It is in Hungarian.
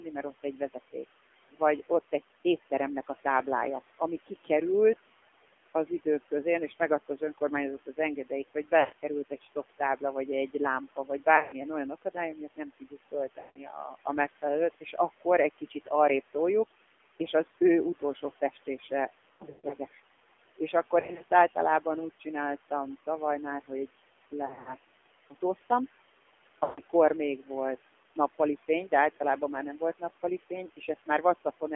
mert ott egy vezeték, vagy ott egy étteremnek a táblája, ami kikerült, az idők közén, és megadta az önkormányzat az engedélyt, vagy belekerült egy tábla vagy egy lámpa, vagy bármilyen olyan akadály, miatt nem tudjuk föltenni a, a megfelelőt, és akkor egy kicsit arrébb toljuk, és az ő utolsó festése a végleges. És akkor én ezt általában úgy csináltam tavaly már, hogy lefotóztam, amikor még volt nappali fény, de általában már nem volt nappali fény, és ezt már Whatsappon